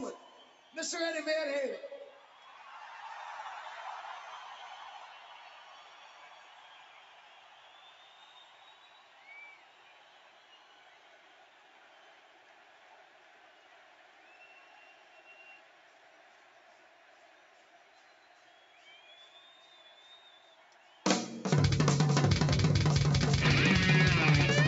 Mr. Eddie Van Halen.